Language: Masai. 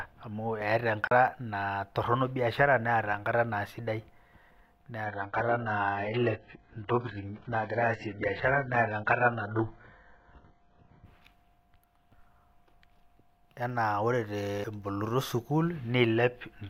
eeta engata naa kaitorrono biashara neeta engata naa sidai neeta engata naa eilep intokitin naagirai aasie biashara neeta engata nadou...anaa ore ebolitoi sukuul neilep